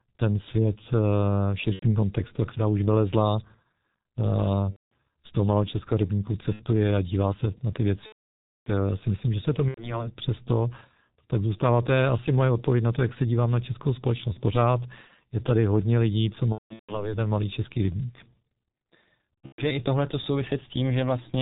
ten svět eh, v širším kontextu, která už vylezla eh, z toho malou českého rybníku, cestuje a dívá se na ty věci eh, si myslím, že se to přesto tak zůstává to asi moje odpověď na to, jak se dívám na českou společnost. Pořád je tady hodně lidí, co mají v hlavě ten malý český rybník. Může i tohle to souviset s tím, že vlastně,